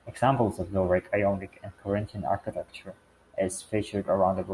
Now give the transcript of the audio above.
Examples of Doric, Ionic, and Corinthian architecture is featured around the